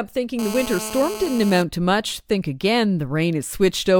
up thinking the winter storm didn't amount to much, think again. The rain has switched